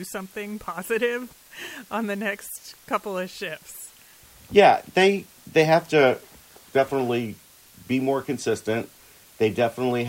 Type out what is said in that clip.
something positive on the next couple of shifts yeah, they they have to definitely be more consistent. They definitely